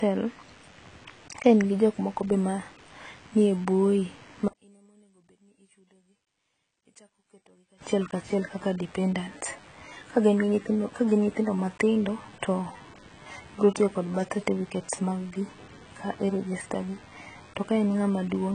motel, ka in gi jok moko be ma nie buoyi ma in ema onego obed ni ichudo gi ichako ketogi achiel kachiel kaka dependants. Kagin nyithindo matindo to ibiro tiyo gi birth certificates mag gi ka i register gi to ka en ng'ama duong'